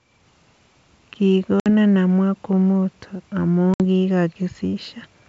Kigonon amwaa kumoto amu kigagisisyo